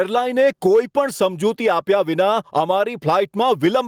એરલાઈને કોઈ પણ સમજૂતી આપ્યા વિના અમારી ફ્લાઈટમાં વિલંબ